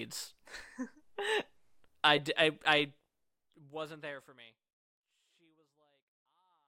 leads. I, I, I wasn't there for me. She was like, I